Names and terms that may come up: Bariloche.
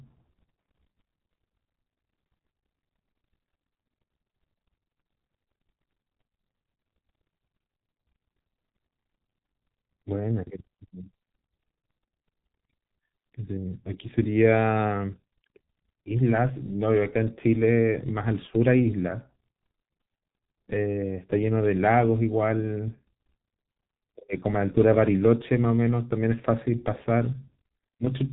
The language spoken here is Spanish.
Bueno, qué- qué genial. aquí sería islas, no, y acá en Chile, más al sur hay islas. Eh, está lleno de lagos igual, eh, como a la altura de Bariloche más o menos, también es fácil pasar. Muchos,